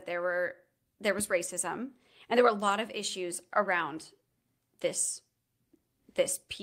that there were there was racism and there were a lot of issues around this this